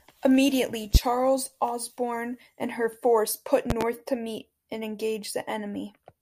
Immediately, "Charles Ausburne" and her force put north to meet and engage the enemy.